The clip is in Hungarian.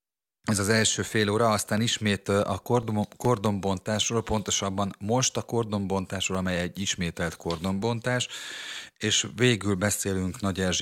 ez az első fél óra, aztán ismét a kordonbontásról, pontosabban most a kordonbontásról, amely egy ismételt kordonbontás, és végül beszélünk Nagy